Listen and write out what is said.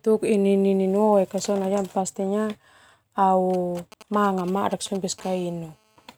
Nininu oe sona au manga madak sona besa ka au inu ke.